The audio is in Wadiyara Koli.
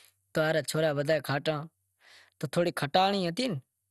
تو کھٹانڑ ہتی